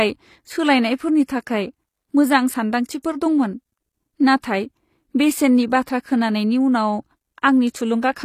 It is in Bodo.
सोलायनायफोरनि थाखाय मोजां सानदांथिफोर दंमोन, नाथाय बेसेननि बाथ्रा खोनानायनि उनाव, आंनि थुलुंगाखांनाया